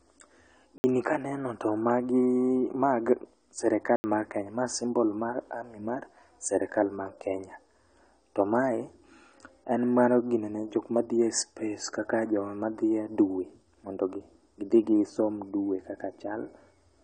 Gini kaneno to magi mag sirikal ma kae ma symbol mar sirikal ma kenya to mae en mar ginene joma tie space kaka joma dhie dwe mondo gidhi gisom dwe kaka chal